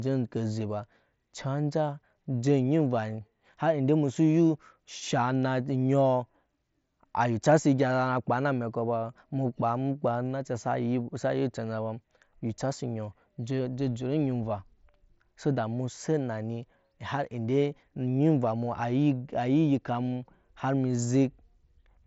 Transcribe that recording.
je oŋke oze ba canja je onyi enva ni bar ende musu yo eshat onyɔɔ a yucasi egya sa na kpaa na amɛkɔ ba mukpaa mukpaa onacɛ sa yi canja ba yicasi onyɔɔ je cut onyi enva so da mu set na ni har ende onyi enva mu a yi yikamu har emi zek